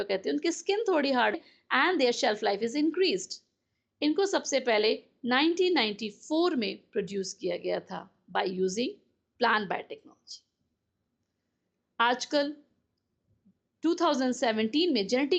कहते हैं उनकी स्किन थोड़ी hard and their shelf life is increased इनको सबसे पहले 1994 में प्रोड्यूस किया गया था बाय यूजिंग प्लान बायोटेक्नोलॉजी आजकल 2017 में जेनेटिकली